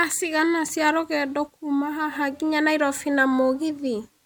thaa cigana cia rũgendokuuma haha nginya nairobi na mũgithi